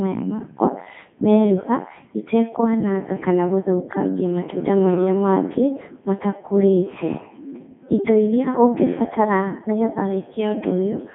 maya makwa, meruha, itekwananga kana gũthũkangia matunda marĩa mangĩ matakũrĩte. Indo iria ũngĩbatara nĩgetha wĩke ũndũ ũyũ,